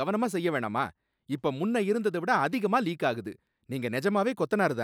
கவனமா செய்யவேணாமா, இப்ப முன்னயிருந்தவிட அதிகமா லீக் ஆகுது, நீங்க நெஜமாவே கொத்தனாருதானா?